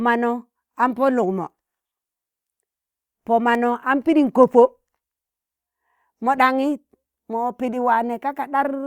manọ an po lugmọ, pọ manọ a pidin koppo, mo ɗanyi mo pidi waa neji ka ka ɗar